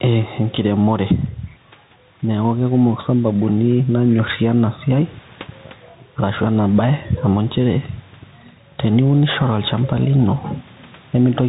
enkiremore neeku kekumok i sababuni nanyorrie ena siai arashu ena baye amu nchere teniunisho tolchamba lino nemintoki